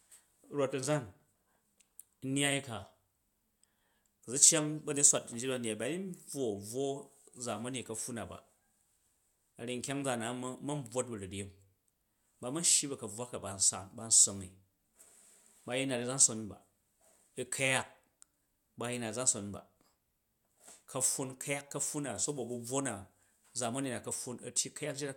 rot a̱nzan, nnyai ka ku zu̱ iyang ba̱nyet swat njit ba nnyai ba yin bvwo bvwo zamani ka̱pffub na ba a ryyi nkyang nzaan na n ma̱n bvwot ba̱ ruryim ba mom syi bu̱ ka̱bvwa ka ba̱n sang, ban ssong i ba̱ yin nat a̱za̱mson ba u̱ku̱jak ba yin nat a̱za̱nson ba, ka̱pffun ku̱yak ka̱pffun na sabo bu̱ bvwo na zamani na ka̱pffun a tyyi ku̱yak njit da